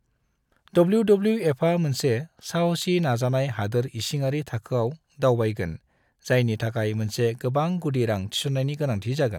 डब्ल्यू.डब्ल्यू.एफा मोनसे साहसी नाजानायाव हादोर इसिङारि थाखोआव दावबायगोन जायनि थाखाय मोनसे गोबां गुदि रां थिसन्नायनि गोनांथि जागोन,